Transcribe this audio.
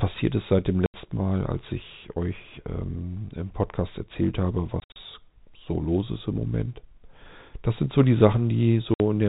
passiert ist seit dem letzten Mal, als ich euch ähm, im Podcast erzählt habe, was so los ist im Moment. Das sind so die Sachen, die so in der